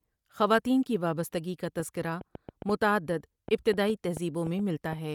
خواتین کی وابستگی کا تذکرہ متعدد ابتدائی تہذیبوں میں ملتا ہے